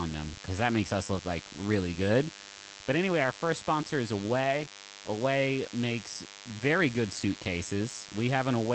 on them, because that makes us look like really good. But anyway, our first sponsor is Away. Away makes very good suitcases. We have an Away